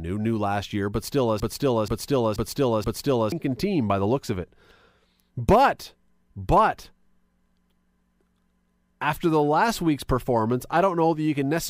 new, new last year, but still a stinking team by the looks of it. But, but, after the last week's performance, I don't know that you can